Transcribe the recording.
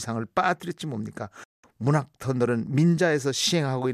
빠뜨렸지 뭡니까? 문학 터널은 민자에서 시행하고